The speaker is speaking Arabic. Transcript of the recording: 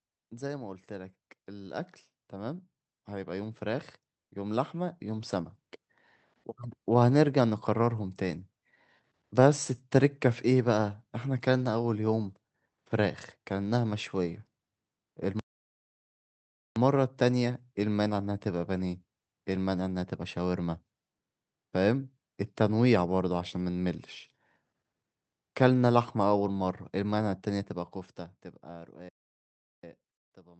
زي ما قلت لك الاكل تمام هيبقى يوم فراخ يوم لحمه يوم سمك وهنرجع نقررهم تاني بس التركه في ايه بقى احنا كلنا اول يوم فراخ كلناها مشويه المره التانية إيه المانع انها تبقى بانيه إيه المانع انها تبقى شاورما فاهم التنويع برضه عشان ما نملش كلنا لحمه اول مره إيه المانع التانية تبقى كفته تبقى رقاق تبقى